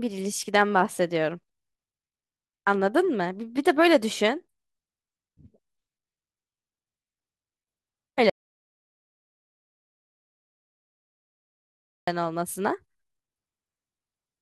bir ilişkiden bahsediyorum. Anladın mı? Bir bir de böyle düşün. Öyle sene olmasına.